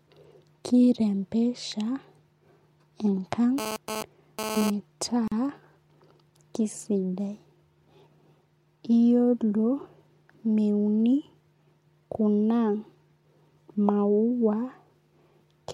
kirembesha enkang metaa kiaidai iyolo meuni kuna maua